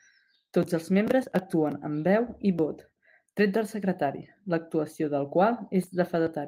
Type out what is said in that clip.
Tots els membres actuen amb veu i vot, tret del secretari, l'actuació del qual és de fedatari.